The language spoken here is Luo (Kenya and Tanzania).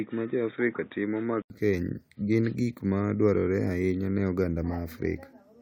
Gik ma jo Afrika timo mag keny gin gik ma dwarore ahinya ne oganda ma Afrika.